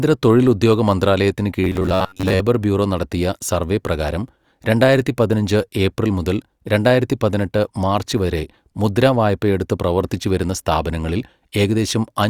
തൊഴിൽ ഉദ്യോഗ മന്ത്രാലയത്തിന് കീഴിലുള്ള ലേബർ ബ്യൂറോ നടത്തിയ സർവ്വേ പ്രകാരം രണ്ടായിരത്തി പതിനഞ്ച് ഏപ്രിൽ മുതൽ , രണ്ടായിരത്തി പതിനെട്ട് മാർച്ച് വരെ മുദ്രാ വായ്പ എടുത്ത് പ്രവർത്തിച്ചു വരുന്ന സ്ഥാപനങ്ങളിൽ ഏകദേശം